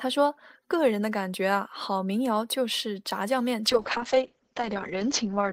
他说，个人的感觉啊，好民谣就是炸酱面就咖啡。带点人情味儿